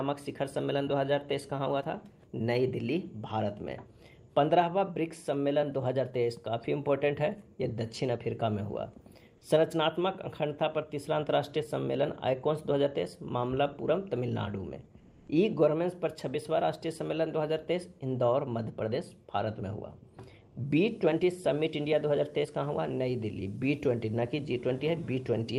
नियामक शिखर सम्मेलन 2023 कहाँ हुआ था नई दिल्ली भारत में पंद्रहवा ब्रिक्स सम्मेलन 2023 काफ़ी इम्पोर्टेंट है ये दक्षिण अफ्रीका में हुआ संरचनात्मक अखंडता पर तीसरा अंतर्राष्ट्रीय सम्मेलन आइकॉन्स 2023 मामलापुरम तमिलनाडु में ई गवर्नमेंस पर छब्बीसवां राष्ट्रीय सम्मेलन 2023 इंदौर मध्य प्रदेश भारत में हुआ बी ट्वेंटी समिट इंडिया 2023 कहाँ हुआ नई दिल्ली बी ट्वेंटी न कि जी ट्वेंटी है बी ट्वेंटी